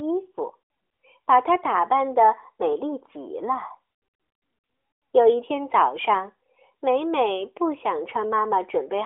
衣服。把她打扮的美丽极了。有一天早上，美美不想穿妈妈准备